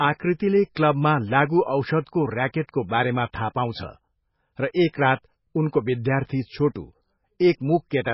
आकृतिले क्लबमा लागुऔषधको र्याकेटको बारेमा थाहा पाउँछ र एक रात उनको विद्यार्थी छोटु, एक मूक